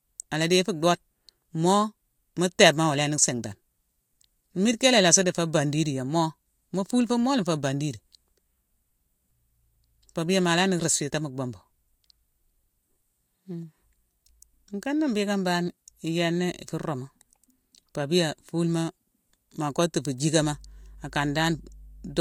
a la déye fu dhoode; mo, mu téébma awo lééni sintane. Mmide ké la ilasa di fé bandidu ya: mo. Mu fule fune mo lé mu fé bandida. Pabia ma lan ni rispita mu bhumbu. nkana mbhiiké mbane iyéna i fu ruumu. Pabia fulema ma kottu fu jickama. A kan dan,